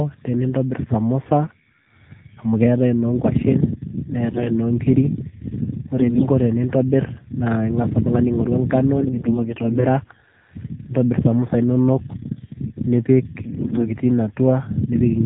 tenintobir samosa, amu keetae enookwashen neetae enoonkiri, ore eninko tenintobir na ing'asa oltung'ani aing'oru enkano nitumoki aitobira. Nintobir samosa inonok nipik intokiting' atua, nipik